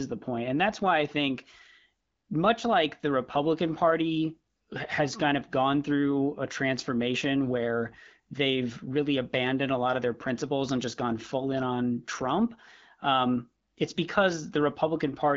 the point and that's why i think much like the Republican Party has kind of gone through a transformation where they've really abandoned a lot of their principles and just gone full in on Trump. Um, it's because the Republican Party